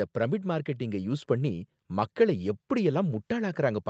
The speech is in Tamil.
பிரமிட் மார்க்கெட்டிங்க யூஸ் பண்ணி மக்களை எப்படியெல்லாம் முட்டாளாக்கறாங்க